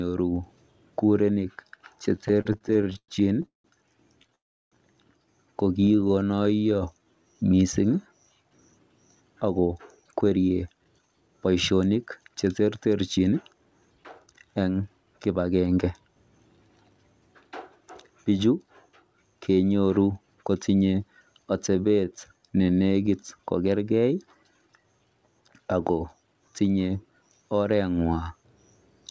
kurenik cheterter chin iih ko kigonoyo mising iih ak kokweryr boishonik cheterter chin iih en kibagenge, biuchu kenyoru kotinye otebeet nenegit kogergee ak kotinye orenywan